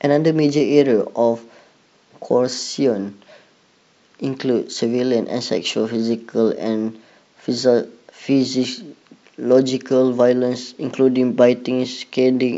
another major area of coercion include surveillance and sexual physical and violence including biting scalding